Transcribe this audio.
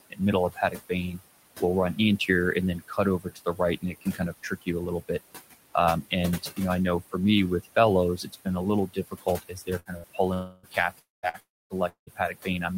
middle hepatic vein will run anterior and then cut over to the right and it can kind of trick you a little bit um, and you know, I know for me with fellows, it's been a little difficult as they're kind of pulling catheter back select hepatic vein. I'm never